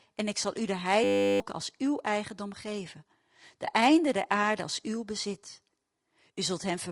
en ik zal u de heidevolken als uw eigendom geven, de einde der aarde als uw bezit. U zult hen